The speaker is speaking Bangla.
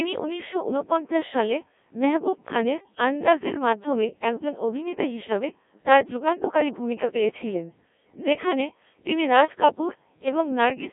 তিনি ঊনিশশো উনপঞ্চাশ সালে মেহবুব খানের 'আন্দাজ' এর মাধ্যমে একজন অভিনেতা হিসাবে তার যুগান্তকারী ভূমিকা পেয়েছিলেন, যেখানে তিনি রাজ কাপুর এবং নার্গিসের